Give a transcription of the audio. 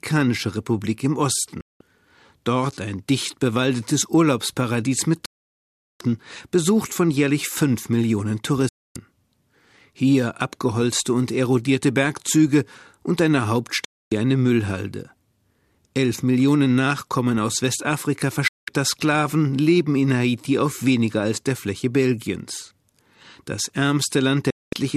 Dominikanische Republik im Osten. Dort ein dicht bewaldetes Urlaubsparadies mit besucht von jährlich fünf Millionen Touristen. Hier abgeholzte und erodierte Bergzüge und eine Hauptstadt wie eine Müllhalde. Elf Millionen Nachkommen aus Westafrika verschleppter Sklaven leben in Haiti auf weniger als der Fläche Belgiens. Das ärmste Land der westlichen